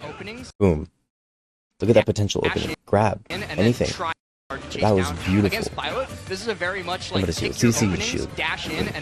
Openings. Boom. Look at that potential opening. Grab. Anything hard to chase That was down. beautiful. Against Byleth, this is a very much like take CC openings, shield. dash in, and